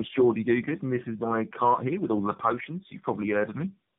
Geordie Duguid, and this is my cart here with all the potions. You've probably heard of me.